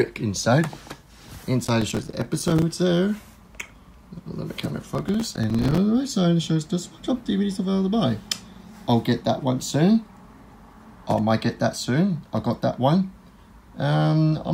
inside. Inside it shows the episodes there. Let the camera focus. And the other side shows the SpongeBob DVDs available to buy. I'll get that one soon. I might get that soon. I got that one. Um, I